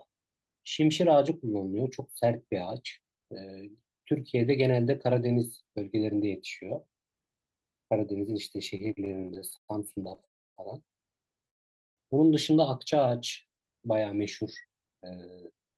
Şimşir ağacı kullanılıyor. Çok sert bir ağaç. Ee, Türkiye'de genelde Karadeniz bölgelerinde yetişiyor. Karadeniz'in işte şehirlerinde, Samsun'da falan. Onun dışında akça ağaç bayağı meşhur. Ee,